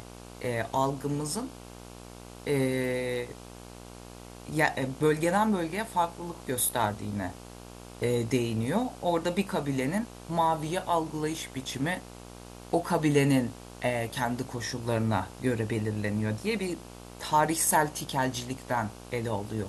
e, algımızın e, ya- e, bölgeden bölgeye farklılık gösterdiğine e, değiniyor. Orada bir kabilenin maviyi algılayış biçimi o kabilenin e, kendi koşullarına göre belirleniyor diye bir tarihsel tikelcilikten ele alıyor